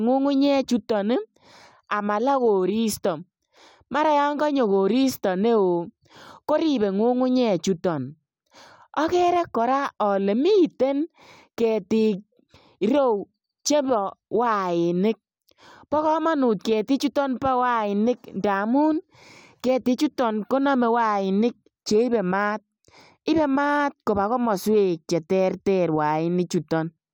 ngungunyechuton ii amalaa koristo, mara yon konyo koristo neo koribe ngungunyechuton, okeree koraa ole miten ketik ireu chebo wainik bokomonut ketichuton bo wainik ndamun ketichuton konome wainik cheibe maat ibe maat kobaa komoswek cheterter wainichuton.